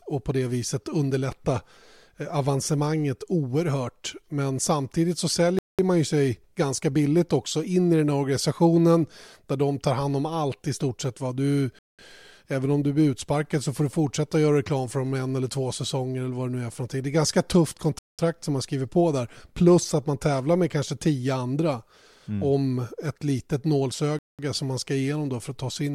och på det viset underlätta eh, avancemanget oerhört. Men samtidigt så säljer man ju sig ganska billigt också in i den här organisationen där de tar hand om allt i stort sett. Vad du även om du blir utsparkad så får du fortsätta göra reklam för dem en eller två säsonger eller vad det nu är för någonting. Det är ganska tufft kontrakt som man skriver på där. Plus att man tävlar med kanske tio andra mm. om ett litet nålsöga som man ska igenom då för att ta sig in